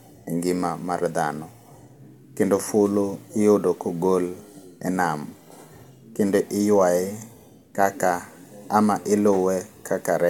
e ngíma mar dhano. Kendo fulu iyudo kogol e nam. Kendo iywaye kaka ama iluwe kaka